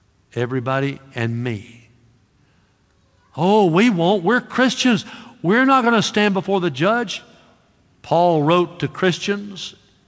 everybody and me. Oh, we won't. We're Christians. We're not going to stand before the judge. Paul wrote to Christians